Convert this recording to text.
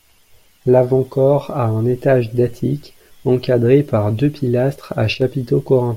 L'avant-corps a un étage d'attique encadré par deux pilastres à chapiteau corinthien.